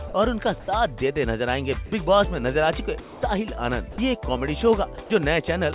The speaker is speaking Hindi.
और उनका साथ देते नजर आएंगे बिग बॉस में नजर आ चुके साहिल आनंद ये एक कॉमेडी शो होगा जो नए चैनल